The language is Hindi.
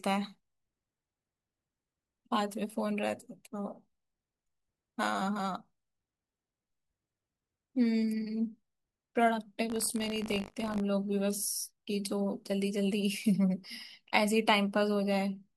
है हाथ में फोन रहता है तो हाँ हाँ हम्म प्रोडक्टिव उसमें नहीं देखते हम लोग भी बस कि जो जल्दी जल्दी ऐसे ही टाइम पास हो जाए